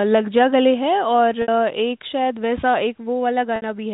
लग जा गले है और अ, एक शायद वैसा एक वो वाला गाना भी है